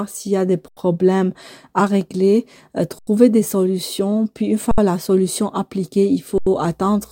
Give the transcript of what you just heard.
s'il y a des problèmes à régler, euh, trouver des solutions. Puis une fois la solution appliquée, il faut attendre